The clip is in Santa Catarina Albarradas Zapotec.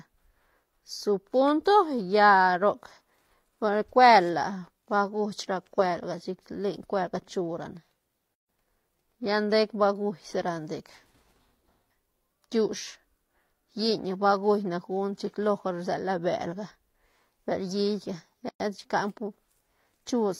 su punto lla roc rcua cuela ba guch ra cuelga chin len cuelga chu rane lla ndet ba guí sa ra ndec bkiush, lliñ ba juine junt chic loga rsela bel ga bel hiit lla chica pur chusine